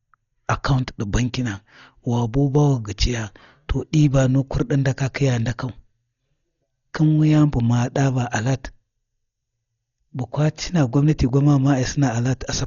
account ɗi bankina wa bu ba wu gyiciya, to ɗi ba nu kurɗin a ndaka khiya ndakau, khin wuyani bu ma ɗa va alert, bu kwa cina gwannati gwamani ma ai Sina alert a